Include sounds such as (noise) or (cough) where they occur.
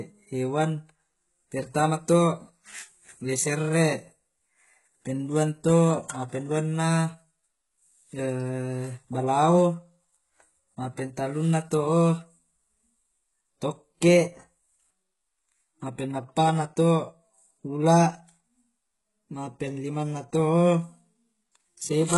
hewan pertama to' serre, penduan to ma'penduanna (hesitation) balao. ma' pentalluna to o tokke, ma' penappa’na to ula’, ma'penlimanna to’o seba,